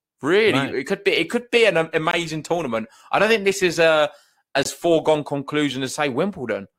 Really, right. it could be it could be an amazing tournament. I don't think this is a uh, as foregone conclusion to say Wimbledon.